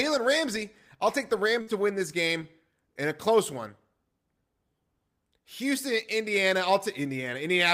Jalen Ramsey. I'll take the Rams to win this game in a close one. Houston, Indiana. I'll take Indiana. Indianapolis